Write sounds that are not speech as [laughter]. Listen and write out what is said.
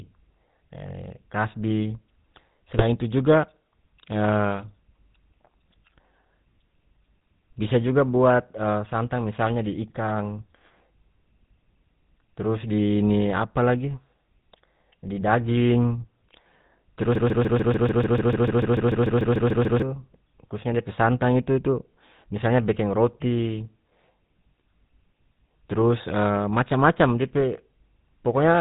[hesitation] kasbi selain itu juga [hesitation] bisa juga buat [hesitation] santang misalnya di ikang turus di ini apa lagi di daging turus itu khususnya dia pe santang itu tu misalnya bekeng roti turus [hesitation] macam macam dia pe pokonya